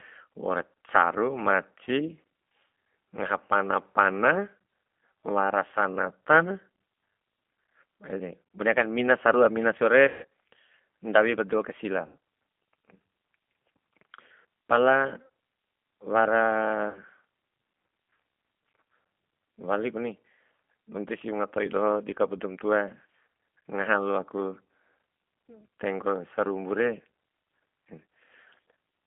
waura caru, maci, ngaha pana pana wara sanatanya, bune akan mina saruare ndawi ba dou aka sila. Pala wara walikuni, edesi wunga toi dohodi kauba dou ma tua ngaha loaku tenggo sarumbure.